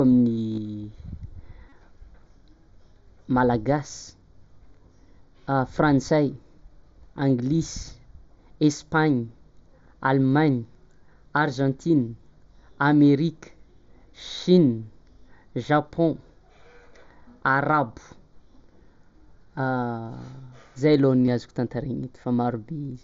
amin'ny Malagasy, Frantsay, Anglisy, Espagne, Allemagne, argentine, Amerika, Sina, Japon, Arabo, zay loa ny azoko tantaraina eto fa marobe izy.